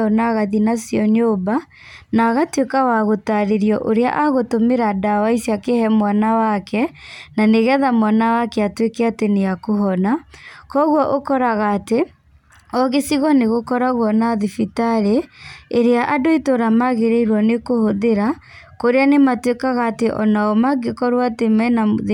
na agathiĩ nacio nyũmba, na agatuĩka wa gũtaarĩrio ũrĩa agũtũmĩra ndawa icio akĩhe mwana wake, na nĩgetha mwana wake atuĩke atĩ nĩ ekũhona. Kwoguo ũkoraga atĩ o gĩcigo nĩ gũkoragwo na thibitarĩ ĩrĩa andũ a itũũra maagĩrĩirwo nĩ kũhũthĩra. Kũrĩa nĩ matuĩkaga atĩ ona o mangĩkorwo atĩ mena